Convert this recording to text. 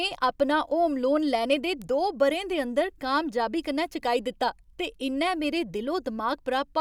में अपना home loan लैने दे दो ब'रें दे अंदर कामयाबी कन्नै चुकाई दित्ता ते इ'न्नै मेरे दिलो दमाग परा